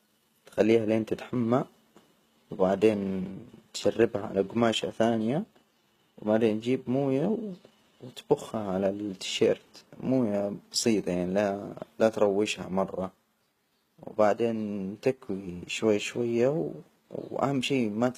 تخليها لين تتحمى وبعدين تشربها على جماشة ثانيه، وبعدين نجيب موية وتبخها على التيشيرت مويه بسيطة، يعني لا- لا تروشها مرة. وبعدين تكوي شوي- شوي. وأهم شي ما